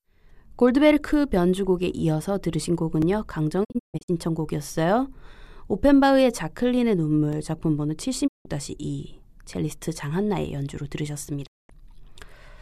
골드베르크 변주곡에 이어서 들으신 곡은요. 강정희님의 신청곡이었어요. 오펜바흐의 자클린의 눈물 작품 번호 76-2 첼리스트 장한나의 연주로 들으셨습니다.